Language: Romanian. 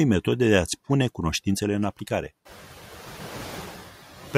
metode de a-ți pune cunoștințele în aplicare.